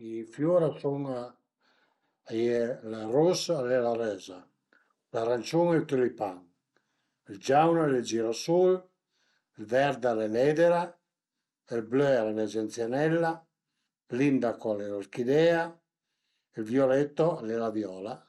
i fiur a sun, a ie, ël rus al e la röza, l'aranciun ël tülipan, ël giaun al e ël girasul, ël vert al e l'edera, ël blö la genzianella, l'indaco al e l'orchidea e ël violetto al e la viola